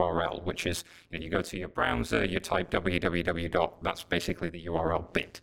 URL, which is you, know, you go to your browser, you type www. That's basically the URL bit.